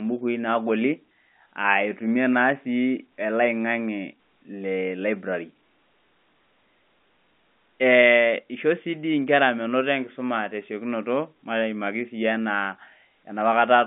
mbukui nagoli aitunye naa elo oingangi le library isho si nkera mwnoto enkisuma tesiokinoto enaapa kata